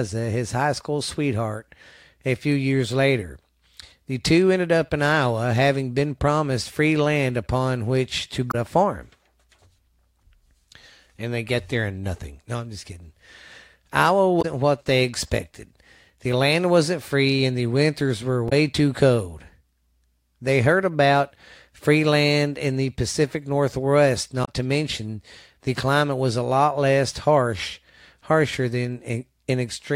his high school sweetheart, a few years later. The two ended up in Iowa, having been promised free land upon which to a farm and they get there and nothing. No, I'm just kidding. Iowa wasn't what they expected. The land wasn't free, and the winters were way too cold. They heard about free land in the Pacific Northwest, not to mention the climate was a lot less harsh, harsher than in, in extreme